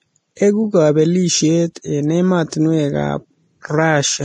Egu kabelisiet eng ematinwekab Russia